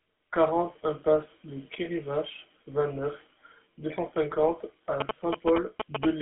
quarante impasse de Kerivarc'h, vingt-neuf, deux cent cinquante à Saint-Pol-de-Léon